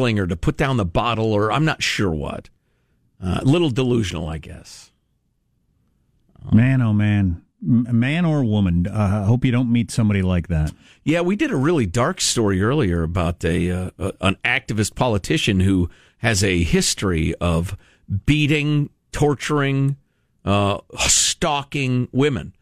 or to put down the bottle, or I'm not sure what. Uh, a uh, little delusional, I guess. Um, man, oh man, man or woman. Uh, I hope you don't meet somebody like that. Yeah, we did a really dark story earlier about a uh, an activist politician who has a history of beating, torturing, uh, stalking women,